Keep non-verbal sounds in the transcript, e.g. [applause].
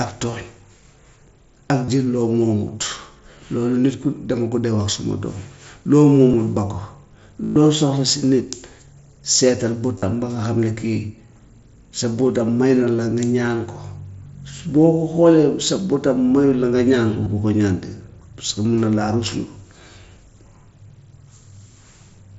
ak tooñ, ak jël loo moomut, loolu ñëpp dama ko dee wax suma doom, [noise] loo moomul ba ko, loo soxla si nit [noise] seetal bëtam ba nga xam ne kii sa bëtam may na la nga ñaan ko, su boo ko xoolee sa bëtam mayula nga ñaan ko bu ko ñaan de parce que mun na laa rusloo.